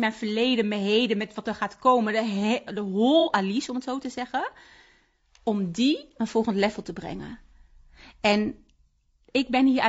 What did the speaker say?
mijn verleden, mijn heden, met wat er gaat komen, de, de whole Alice, om het zo te zeggen, om die een volgend level te brengen. En ik ben hier